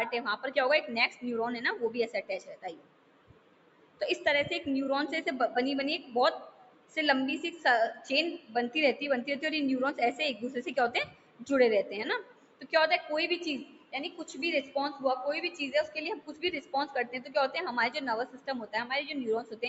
part है वहाँ पर क्या होगा एक नेक्स्ट न्यूरॉन है ना वो भी ऐसे अटैच रहता है तो इस तरह से एक न्यूरॉन से ऐसे बनी बनी एक बहुत से लंबी सी चेन बनती रहती बनती रहती है और ये न्यूरॉन्स ऐसे एक दूसरे से क्या होते हैं जुड़े रहते हैं ना तो क्या होता है कोई भी चीज़ यानी कुछ भी रिस्पॉन्स हुआ कोई भी चीज़ है उसके लिए हम कुछ भी रिस्पॉन्स करते हैं तो क्या होते हैं हमारे जो नर्वस सिस्टम होता है हमारे जो न्यूरोन्स होते हैं